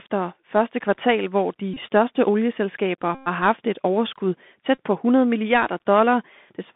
efter første kvartal, hvor de største olieselskaber har haft et overskud tæt på 100 milliarder dollar. Det